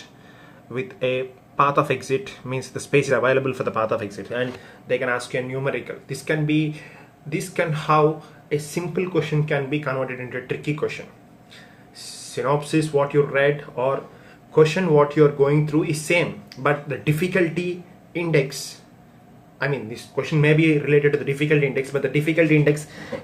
with a path of exit means the space is available for the path of exit and they can ask you a numerical this can be this can how a simple question can be converted into a tricky question synopsis what you read or question what you're going through is same but the difficulty index I mean, this question may be related to the difficulty index, but the difficulty index